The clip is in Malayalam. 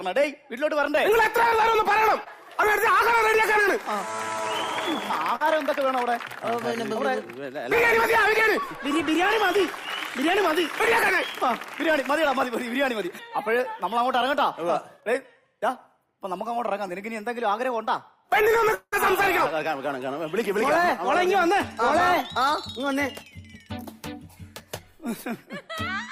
വരണം ഡേ വീട്ടിലോട്ട് വരണ്ടേ നിങ്ങൾ എത്ര പറയണം ആഹാരം ആഹാരം എന്തൊക്കെ വേണം അവിടെ ബിരിയാണി മതി ബിരിയാണി മതി ബിരിയാണി മതി ബിരിയാണി മതിയടാ മതി മതി ബിരിയാണി മതി അപ്പോഴ് നമ്മൾ അങ്ങോട്ട് ഇറങ്ങട്ടാ അപ്പൊ നമുക്ക് അങ്ങോട്ട് ഇറങ്ങാം നിനക്ക് ഇനി എന്തെങ്കിലും ആഗ്രഹം ഉണ്ടാ പെണ്ണിനൊന്ന് കാണണം സംസാരിക്കണം വിളിക്കും വിളിക്കും വന്നേ വന്നേ